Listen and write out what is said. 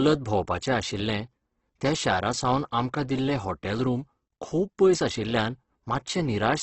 चलत भोंवपाचें आशिल्लें त्या शारासावन आमकां दिल्लें हॉटेल रूम खूब पयस आशिल्ल्यान मात्शें निराश